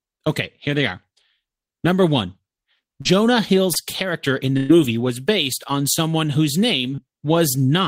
Okay, here they are. Number one Jonah Hill's character in the movie was based on someone whose name was not